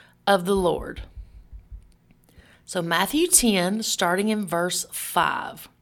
of the Lord. So, Matthew 10, starting in verse 5.